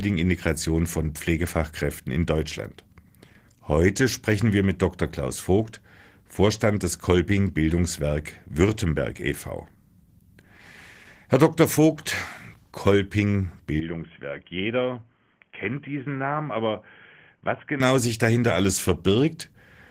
Integration von Pflegefachkräften in Deutschland. Heute sprechen wir mit Dr. Klaus Vogt, Vorstand des Kolping Bildungswerk Württemberg e.V. Herr Dr. Vogt, Kolping Bildungswerk. Jeder kennt diesen Namen, aber was genau sich dahinter alles verbirgt,